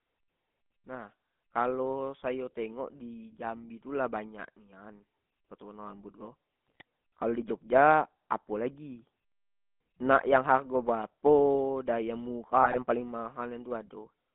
nah kalo sayo tengok dimjambi tu lah banyak nian potong-potong rambut ko, kalo di jogja apo lagi nak yang hargo berapo dari yang murah yang paling mahal ado,